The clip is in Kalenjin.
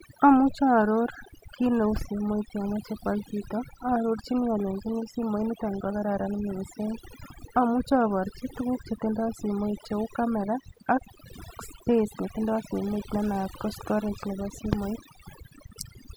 Amuche aaror kii neu simoit yo mache kual chito, aarorchin alenji simoiniton ko kararan mising, amuche aborjini tukuk che tindoi simoit cheu camera ak space ne tindoi simoit nanat ko storage nebo simoit.